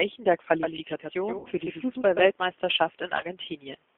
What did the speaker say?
der Qualifikation für die Fußballweltmeisterschaft in Argentinien.